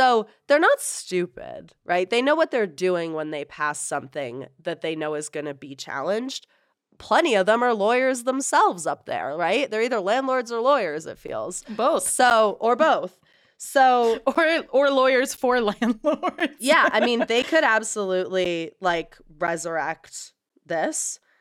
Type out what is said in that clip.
So they're not stupid, right? They know what they're doing when they pass something that they know is going to be challenged. Plenty of them are lawyers themselves up there, right? They're either landlords or lawyers, it feels. Both. So, or both. So or or lawyers for landlords. yeah, I mean they could absolutely like resurrect this.